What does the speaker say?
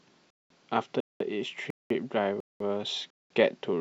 after each trip drivers get to